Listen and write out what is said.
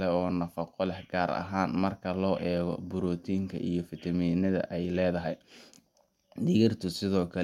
oo nafaqo leh, gaar ahaan marka loo eego borotiinka iyo fiitamiinada ay leedahay. Digirtu sidoo kale